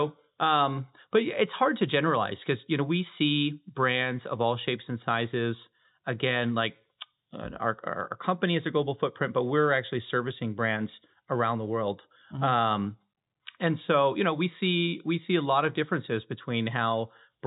um, but it's hard to generalize because you know we see brands of all shapes and sizes. Again, like uh, our, our company is a global footprint, but we're actually servicing brands around the world. Mm-hmm. Um, and so you know we see we see a lot of differences between how